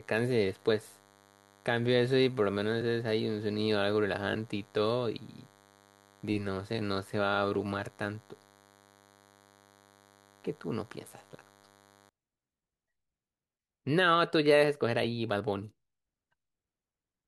canse después. Cambio eso y por lo menos es ahí un sonido algo relajante y todo. Y, y no sé, no se va a abrumar tanto que tú no piensas, claro. No, tú ya debes escoger ahí Bad Bunny.